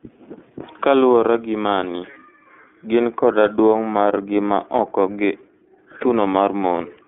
Kaluwore gi mani, gin koda duong' mar gi ma oko gi thuno mar mon.